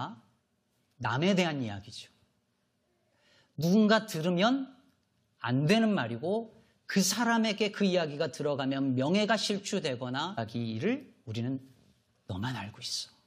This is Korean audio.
다 남에 대한 이야기죠. 누군가 들으면 안 되는 말이고 그 사람에게 그 이야기가 들어가면 명예가 실추되거나 이야기를 우리는 너만 알고 있어.